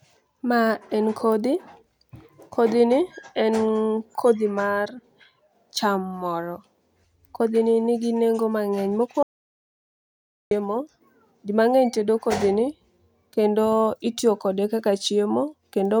Ma en kodhi, kodhi ni en kodhi mar cham moro kodhi nigi nengo mang'eny. Mokwongo chiemo jii mang'eny tedo kodhi ni kendo itiyo kode kaka chiemo kendo